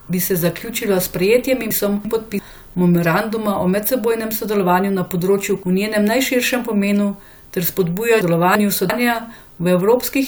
bi se zaključilo s sprejetjem in podpisom memoranduma o medsebojnem sodelovanju na področju v njenem najširšem pomenu ter spodbujanju sodelovanja v evropskih